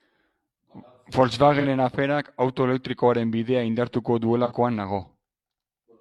Volkswagenen aferak auto elektrikoaren bidea indartuko duelakoan nago.